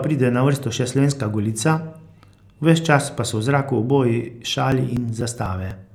pride na vrsto še slovenska Golica, ves čas pa so v zraku oboji šali in zastave.